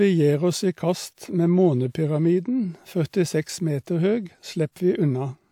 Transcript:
vi gjer oss i kast med månepyramiden , 46 meter høg , slepp vi unna.